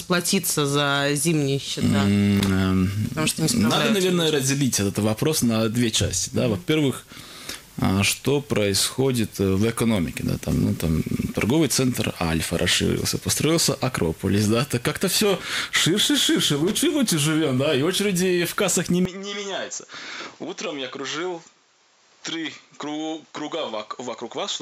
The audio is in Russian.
расплатиться за зимние счета. Потому что не Надо, наверное, разделить этот вопрос на две части. Да? Во-первых, а что происходит э, в экономике, да, там, ну, там торговый центр Альфа расширился, построился Акрополис, да, это как-то все ширше, ширше, лучше, лучше живем, да, и очереди в кассах не, не меняется. Утром я кружил три круга вокруг вас,